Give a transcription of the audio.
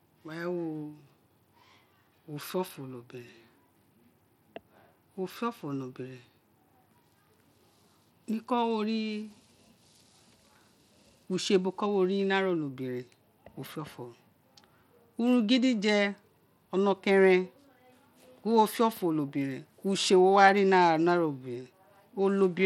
wo gin wo fe ofo onobi rẹn wo fẹ ofo onobiren usé bo ko wori ni ara onobiren ti wo fe ofo ro urun gidije onokeren gin wo fẹ ofo onobiren use wo wari ni ara onobiren wé